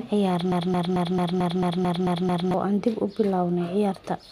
ciyaarnay oo aan dib ugu bilownay ciyaarta.